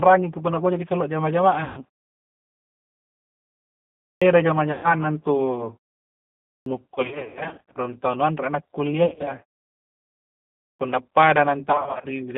nutondrangi ki punna bojaki sallo jamang-jamangang kah bedai jamang-jaman nan tu na kulle ya, ran tu nuanre nakulliea ya. punna pada nantama ri bidang